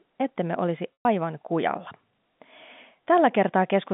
ettemme olisi aivan kujalla. Tällä kertaa keskustellaan